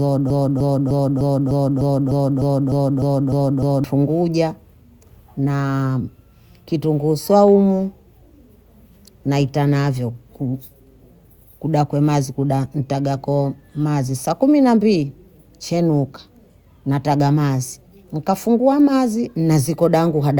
nanfungu uja, na kitu ngusuwa umu, na itanaveo kudakuwe mazi, kudatagako mazi. Sakuminambi, chenuka, nataga mazi. Nkafungu wa mazi, nazikodangu